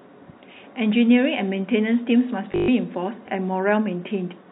engineering and maintenance teams must be reinforced and morale maintained